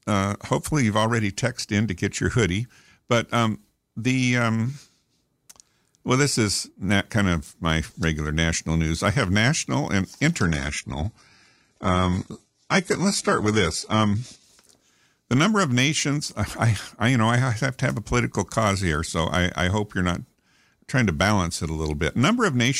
uh, hopefully, you've already texted in to get your hoodie. But um, the, um, well, this is not kind of my regular national news. I have national and international. Um, I could let's start with this. Um, the number of nations, I, I, you know, I have to have a political cause here, so I, I hope you're not trying to balance it a little bit. Number of nations